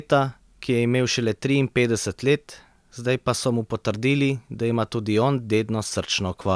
ki je imel šele triinpetdeset let, zdaj pa so mu potrdili, da ima tudi on dedno srčno